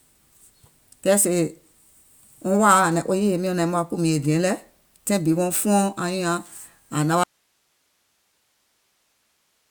Kɛɛ sèè wɔŋ wààa wo yèye miɔ̀ŋ naim wa kùmìè diɛŋ lɛ̀, taìŋ bi wɔŋ fuɔŋ, anyùùŋ